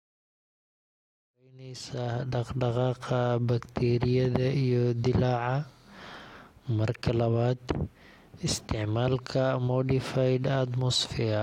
taas oo yareyneysa dhaqdhaqaaqa bakteeriyada iyo dillaaca. Marka labaad, isticmaalka modified atmosphere